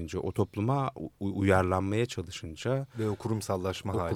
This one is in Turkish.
o topluma uyarlanmaya çalışınca ve o kurumsallaşma o hali.